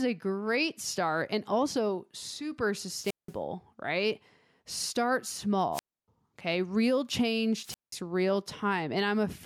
a great start and also super sustainable, right? Start small. Okay. Real change real time. And I'm a